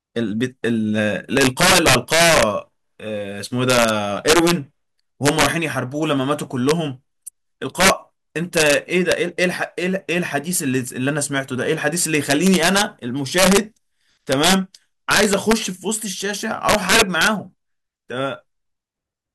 البت... ال... الإلقاء اللي ألقاه آه، اسمه إيه ده إيروين وهم رايحين يحاربوه لما ماتوا كلهم إلقاء أنت إيه ده إيه إيه الح... إيه ال- إيه الحديث اللي اللي أنا سمعته ده إيه الحديث اللي يخليني أنا المشاهد تمام عايز أخش في وسط الشاشة أروح أحارب معاهم تمام